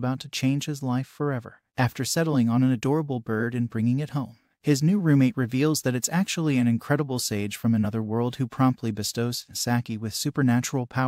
about to change his life forever. After settling on an adorable bird and bringing it home, his new roommate reveals that it's actually an incredible sage from another world who promptly bestows Sasaki with supernatural